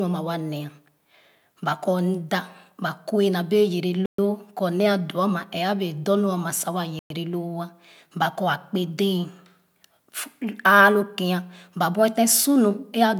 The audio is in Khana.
ama wa nee ba kͻ mda be kue na bee yere loo kͻ nee'a doo ama εε bee dͻ nͻ'a ma sa wa yere loo ba kͻa kpe dee aa lo kee ba bueten sor nu é